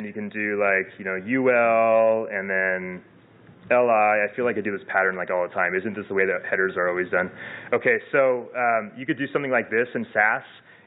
you can do like, you know, UL and then li, I feel like I do this pattern like all the time. Isn't this the way that headers are always done? Okay, so um, you could do something like this in Sass,